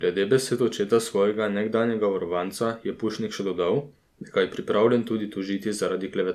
Glede besed očeta svojega nekdanjega varovanca je Pušnik še dodal, da ga je pripravljen tudi tožiti zaradi